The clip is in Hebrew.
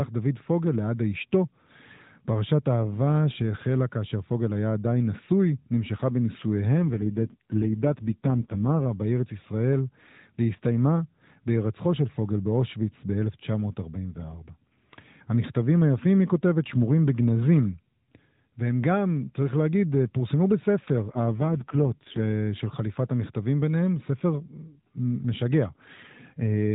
דוד פוגל ליד אשתו. פרשת אהבה שהחלה כאשר פוגל היה עדיין נשוי, נמשכה בנישואיהם ולידת בתם תמרה בארץ ישראל, והסתיימה בהירצחו של פוגל באושוויץ ב-1944. המכתבים היפים, היא כותבת, שמורים בגנזים. והם גם, צריך להגיד, אה, פורסמו בספר, אהבה עד כלות, ש... של חליפת המכתבים ביניהם, ספר משגע. אה,